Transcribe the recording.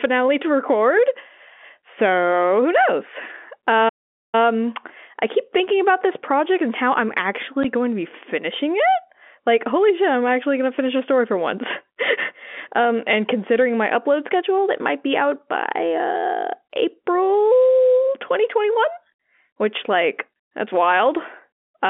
finale to record. So, who knows? Um, I keep thinking about this project and how I'm actually going to be finishing it. Like, holy shit, I'm actually going to finish a story for once. um, and considering my upload schedule, it might be out by uh, April 2021, which like that's wild.